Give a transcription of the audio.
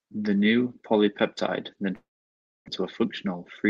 The new polypeptide then into a functional